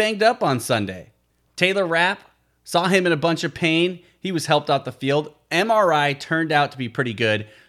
banged up on Sunday. Taylor Rapp saw him in a bunch of pain. He was helped off the field. MRI turned out to be pretty good.